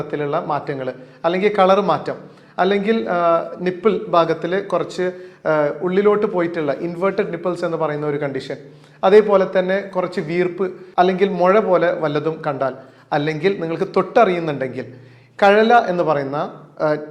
നിറത്തിലുള്ള മാറ്റങ്ങൾ അല്ലെങ്കിൽ കളർ മാറ്റം അല്ലെങ്കിൽ നിപ്പിൾ ഭാഗത്തിൽ കുറച്ച് ഉള്ളിലോട്ട് പോയിട്ടുള്ള ഇൻവേർട്ടഡ് നിപ്പിൾസ് എന്ന് പറയുന്ന ഒരു കണ്ടീഷൻ അതേപോലെ തന്നെ കുറച്ച് വീർപ്പ് അല്ലെങ്കിൽ മുഴ പോലെ വല്ലതും കണ്ടാൽ അല്ലെങ്കിൽ നിങ്ങൾക്ക് തൊട്ടറിയുന്നുണ്ടെങ്കിൽ കഴല എന്ന് പറയുന്ന